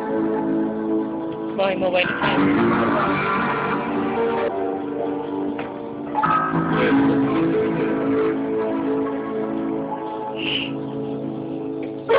Bye mobile Thank you.